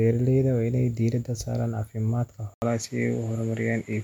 Beeralayda waa in ay diiradda saaraan caafimaadka xoolaha si ay u horumariyaan